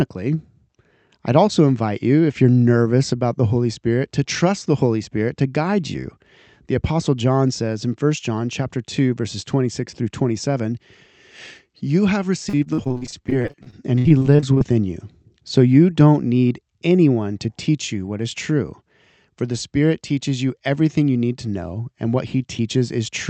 I'd also invite you, if you're nervous about the Holy Spirit, to trust the Holy Spirit to guide you. The apostle John says in 1 John chapter 2 verses 26 through 27, you have received the Holy Spirit and he lives within you. So you don't need anyone to teach you what is true. For the Spirit teaches you everything you need to know, and what he teaches is